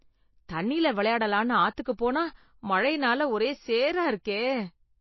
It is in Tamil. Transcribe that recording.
தண்ணில விளையாடலான்னு ஆத்துக்கு போனா மழைனால ஒரே சேரா இருக்கே.